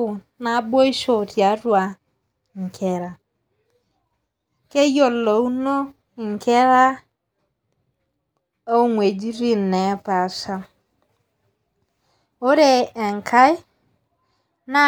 naboisho tiatua nkera. keyiolouno nkera oo wuejitin nepaasha. ore enkae, naa